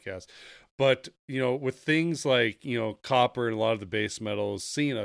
podcast. But you know, with things like you know copper and a lot of the base metals seeing a